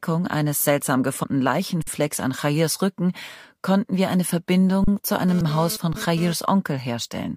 eines seltsam geformten Leichenflecks an Jairs Rücken konnten wir eine Verbindung zu einem im Haus von Khairs Onkel herstellen.